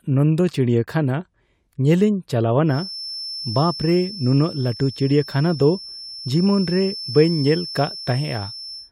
ᱱᱚᱱᱫᱚ ᱪᱤᱲᱤᱭᱟ ᱠᱷᱟᱱᱟ ᱧᱮᱞᱤᱧ ᱪᱟᱞᱟᱣᱱᱟ, ᱵᱟᱯᱨᱮ ᱱᱩᱱᱟᱹᱜ ᱞᱟᱹᱴᱩ ᱪᱤᱲᱤᱭᱟ ᱠᱷᱟᱱᱟ ᱫᱚ ᱡᱤᱵᱚᱱ ᱨᱮ ᱵᱟᱹᱧ ᱧᱮᱞ ᱠᱟᱜ ᱛᱟᱦᱮᱸᱜᱼᱟ